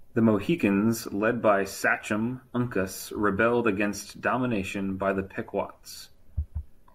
The Mohegans led by "sachem" Uncas rebelled against domination by the Pequots.